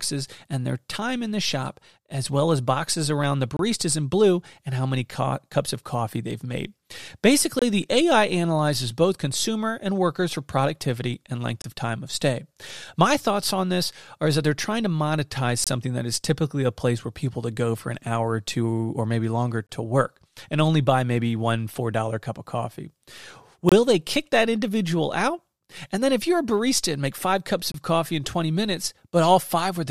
boxes and their time in the shop, as well as boxes around the baristas in blue and how many co- cups of coffee they've made. Basically, the AI analyzes both consumer and workers for productivity and length of time of stay. My thoughts on this are is that they're trying to monetize something that is typically a place where people to go for an hour or two or maybe longer to work and only buy maybe one $4 cup of coffee. Will they kick that individual out? And then if you're a barista and make five cups of coffee in 20 minutes, but all five were the